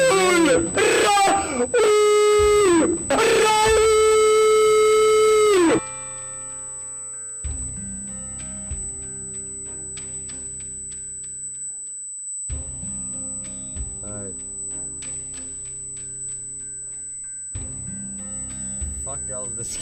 Raul! Raul! Alright. Fuck all this.